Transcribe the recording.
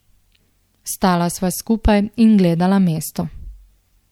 Stala sva skupaj in gledala mesto.